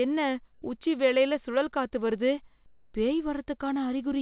என்ன, உச்சி வேளையில சுழல் காத்து வருது, பேய் வர்றதுக்கான அறிகுறியோ?